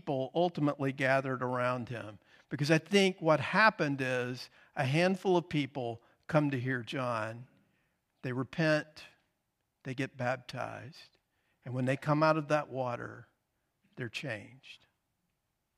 people ultimately gathered around him. Because I think what happened is a handful of people come to hear John, they repent, they get baptized, and when they come out of that water, they're changed.